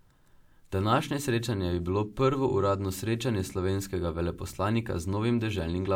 Današnje srečanje je bilo prvo uradno srečanje slovenskega veleposlanika z novim deželnim